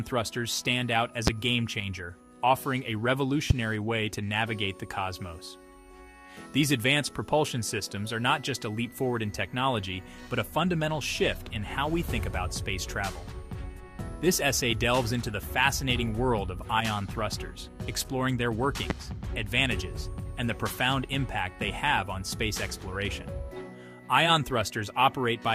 thrusters stand out as a game changer, offering a revolutionary way to navigate the cosmos. These advanced propulsion systems are not just a leap forward in technology, but a fundamental shift in how we think about space travel. This essay delves into the fascinating world of ion thrusters, exploring their workings, advantages, and the profound impact they have on space exploration. Ion thrusters operate by